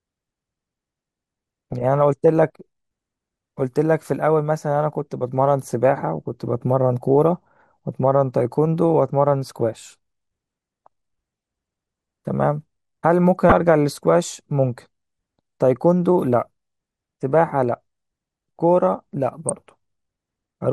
يعني انا قلت لك قلت لك في الاول مثلا انا كنت بتمرن سباحة وكنت بتمرن كورة واتمرن تايكوندو واتمرن سكواش تمام هل ممكن ارجع للسكواش ممكن تايكوندو لا سباحة لا كورة لا برضو